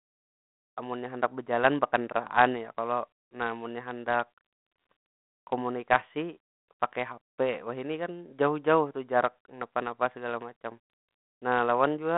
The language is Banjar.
amunnya handak bejalan, bekandaraan ya kalo? Munnya handak komunikasi, pakai hape. Wahini kan jauh- jauh tuh jarak napa- napa segala macam. Nah lawan jua,